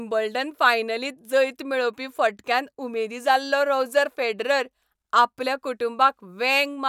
Wimbledon फायनलींत जैत मेळोवपी फटक्यान उमेदी जाल्लो रॉजर फेडरर आपल्या कुटुंबाक वेंग